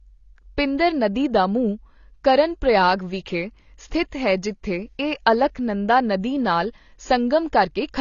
ਪਿੰਦਰ ਨਦੀ ਦਾ ਮੂੰਹ ਕਰਨਪ੍ਰਯਾਗ ਵਿਖੇ ਸਥਿਤ ਹੈ ਜਿੱਥੇ ਇਹ ਅਲਕਨੰਦਾ ਨਦੀ ਨਾਲ ਸੰਗਮ ਕਰਕੇ